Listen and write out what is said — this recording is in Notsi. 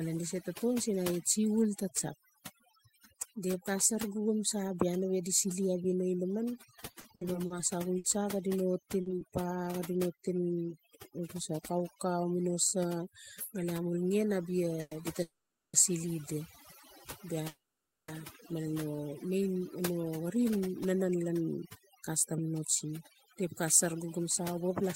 Malen di se taton sin aia tsi uul ta se tsap di xap xa sar gomgomsa bia nawe di sili abia no inaman di ba mas axui tsa xadi no tin paa xadi no tin xaukau mi no sa ngali amuluingen abia di ta sili di bia malen no main no xarin nanen lan kastam notsi di xap xa sar gomgomsa u ba xap la